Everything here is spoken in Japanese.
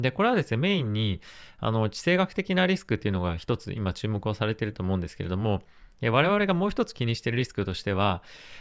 で、これはですね、メインにあの地政学的なリスクっていうのが一つ今注目をされてると思うんですけれども、我々がもう一つ気にしてるリスクとしては、